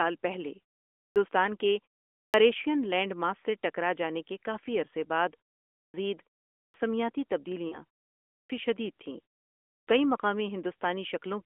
سال پہلے، ہندوستان کے لاریشین لینڈ ماس سے ٹکرا جانے کے کافی عرصے بعد، مزید موسمیاتی تبدیلیاں کافی شدید تھیں کئی مقامی ہندوستانی شکلوں